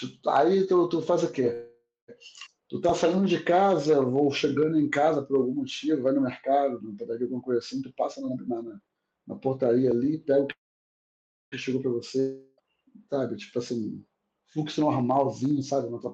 tu- aí tu, tu faz o quê? Tu tá saindo de casa, ou chegando em casa por algum motivo, vai no mercado, na padaria, alguma coisa assim, tu passa na, na, na, na portaria ali, pega o que chegou para você, sabe? Tipo assim, fluxo normalzinho, sabe? Não atrapalha